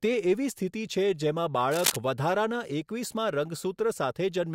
તે એવી સ્થિતિ છે જેમાં બાળક વધારાના એકવીસમા રંગસૂત્ર સાથે જન્મે